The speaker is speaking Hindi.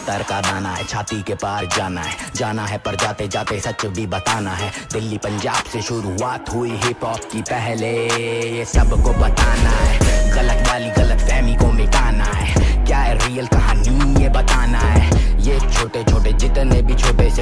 सर का दाना है छाती के पार जाना है जाना है पर जाते जाते सच भी बताना है दिल्ली पंजाब से शुरुआत हुई हिप हॉप की पहले ये सबको बताना है गलत वाली गलत फहमी को मिटाना है क्या है रियल कहानी ये बताना है ये छोटे छोटे जितने भी छोटे से